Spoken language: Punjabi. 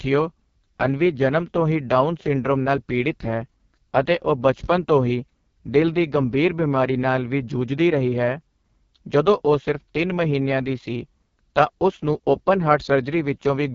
ਸਾਥੀਓ, ਅਨਵੀ ਜਨਮ ਤੋਂ ਹੀ ਡਾਊਨ ਸਿੰਡਰੋਮ ਨਾਲ ਪੀੜਿਤ ਹੈ ਅਤੇ ਉਹ ਬਚਪਨ ਤੋਂ ਹੀ ਦਿਲ ਦੀ ਗੰਭੀਰ ਬਿਮਾਰੀ ਨਾਲ ਵੀ ਜੂਝਦੀ ਰਹੀ ਹੈ, ਜਦੋਂ ਉਹ ਸਿਰਫ ਤਿੰਨ ਮਹੀਨਿਆਂ ਦੀ ਸੀ ਤਾਂ ਉਸ ਨੂੰ ਓਪਨ ਹਾਰਟ ਸਰਜਰੀ ਵਿੱਚੋਂ ਵੀ